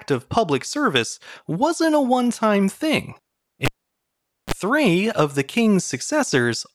of public service wasn't a one time thing. In three of the king's successors